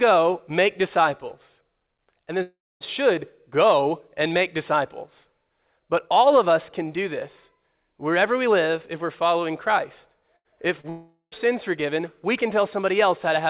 go, make disciples. And then should go and make disciples. But all of us can do this wherever we live if we're following Christ. If we've sins forgiven, we can tell somebody else how to have